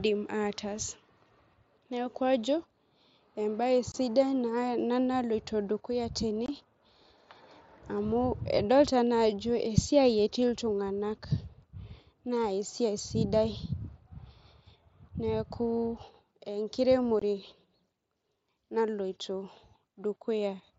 ataas neaku ajo embae sidai ena naloito dukuya tene idolta ajo esiai etii ltunganak na esiai sidai neaku enkiremore naloito dukuya